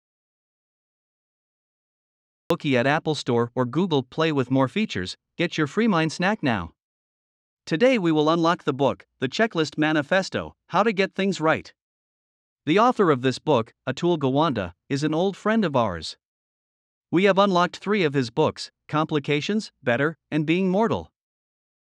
Bookie at Apple Store or Google Play with more features. Get your free mind snack now. Today we will unlock the book, The Checklist Manifesto: How to Get Things Right. The author of this book, Atul Gawande, is an old friend of ours. We have unlocked 3 of his books: Complications, Better, and Being Mortal.